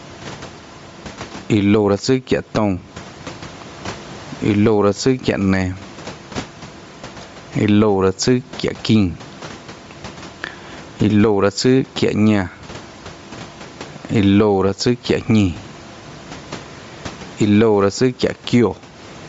iã loúã raâ tsùàçiáhå toúnâ, iã loúã raâ tsùàçiáhå nen, iã loúã raâ tsùà çiáhå çínã, iã loúã raâ tsùà çiáhå ñánã, iã loúã raâ tsùà çiáhå jñínã, iã loúã raâ tsùà çiáhå çioè,